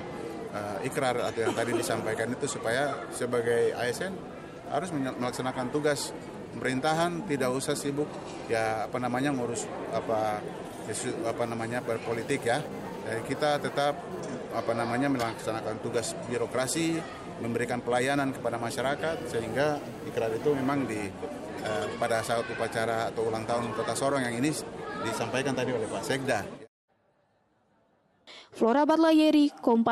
uh, ikrar atau yang tadi disampaikan itu supaya sebagai ASN harus melaksanakan tugas pemerintahan tidak usah sibuk ya apa namanya ngurus apa apa namanya berpolitik ya Jadi kita tetap apa namanya melaksanakan tugas birokrasi memberikan pelayanan kepada masyarakat sehingga ikrar itu memang di eh, pada saat upacara atau ulang tahun Kota Sorong yang ini disampaikan tadi oleh Pak Sekda. Flora Batlayeri, Kompas